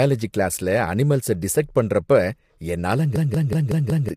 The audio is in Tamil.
பயாலஜி கிளாஸ்ல அனிமல்ஸ டிசெக்ட் பண்றப்ப என்னால அங்க